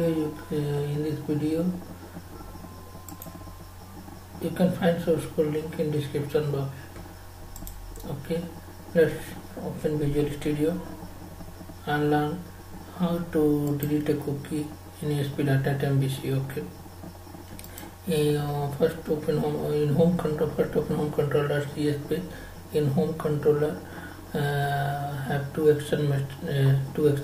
you uh, in this video you can find source code link in description box. Okay, let's open Visual Studio and learn how to delete a cookie in ASP.NET MVC. Okay. First open home in home control first open home control dot C S पे in home controller have two action two action